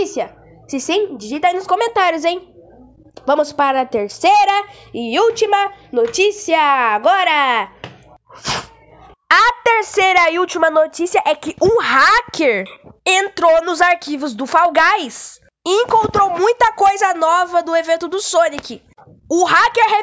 notícia? Se sim, digita aí nos comentários, hein? Vamos para a terceira e última notícia agora! terceira e última notícia é que um hacker entrou nos arquivos do Fall Guys e encontrou muita coisa nova do evento do Sonic. O hacker